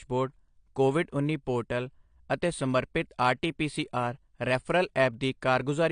dashboard, Covid ਉੱਨੀ portal ਅਤੇ ਸਮਰਪਿਤ RT P C R referral app ਦੀ ਕਾਰਗੁਜ਼ਾਰੀ